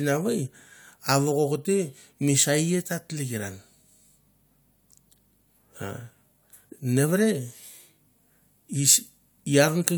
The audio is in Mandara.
a vokouyi mi sa ye tatikran a nebere i aror